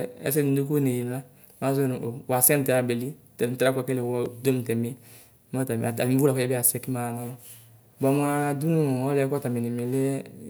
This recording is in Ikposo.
ɛsɛdi kpekpe eneyi la mazɔɛ nu o wasɛ mutɛ la beli, tɛnutɛ la wekele we wekemutɛni mɔta biata nivo kuyasɛ kɛmaɣa nalɔ. Bua muaa dunuu ɔluiɛ kɔtamini milɛɛ